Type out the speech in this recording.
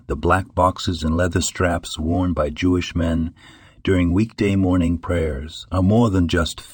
the black boxes and leather straps worn by Jewish men during weekday morning prayers, are more than just